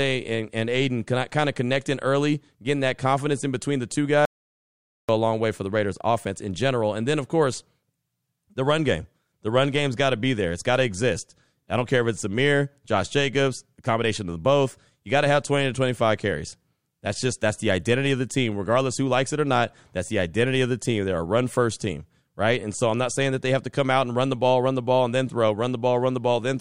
and, and Aidan kind of connecting early, getting that confidence in between the two guys. go a long way for the Raiders offense in general. And then, of course, the run game. The run game's got to be there. It's got to exist. I don't care if it's Zamir, Josh Jacobs, a combination of the both. You got to have 20 to 25 carries. That's just that's the identity of the team, regardless who likes it or not. That's the identity of the team. They're a run first team, right? And so I'm not saying that they have to come out and run the ball, run the ball, and then throw, run the ball, run the ball, then